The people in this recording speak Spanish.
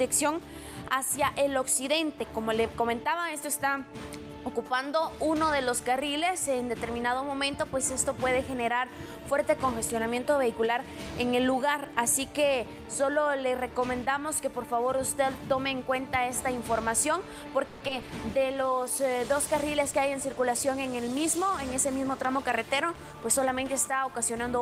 dirección hacia el occidente, como le comentaba, esto está ocupando uno de los carriles en determinado momento, pues esto puede generar fuerte congestionamiento vehicular en el lugar. Así que solo le recomendamos que por favor usted tome en cuenta esta información, porque de los eh, dos carriles que hay en circulación en el mismo, en ese mismo tramo carretero, pues solamente está ocasionando